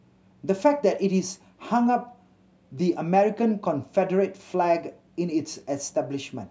the fact that it is hung up the American Confederate flag in its establishment